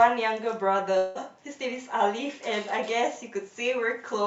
one younger brother his name is Alif and I guess you could say we're close